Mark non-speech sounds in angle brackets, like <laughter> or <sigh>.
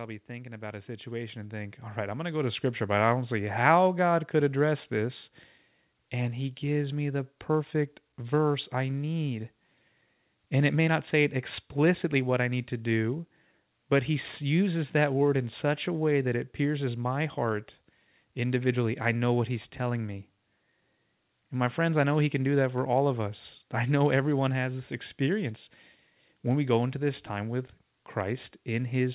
I'll be thinking about a situation and think, all right, I'm going to go to Scripture, but I don't see how God could address this. And He gives me the perfect verse I need. And it may not say it explicitly what I need to do, but he uses that word in such a way that it pierces my heart individually. I know what he's telling me. And my friends, I know he can do that for all of us. <laughs> I know everyone has this experience when we go into this time with Christ in his